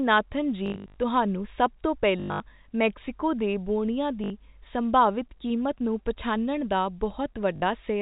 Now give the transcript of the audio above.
ਸਵਾਮੀਨਾਥਨ ਜੀ, ਤੁਹਾਨੂੰ ਸਭ ਤੋਂ ਪਹਿਲਾਂ ਮੈਕਸੀਕੋ ਦੇ ਬੌਣਿਆਂ ਦੀ ਸੰਭਾਵਿਤ ਕੀਮਤ ਨੂੰ ਪਛਾਣਨ ਦਾ ਬਹੁਤ ਵੱਡਾ ਸਿਹਰਾ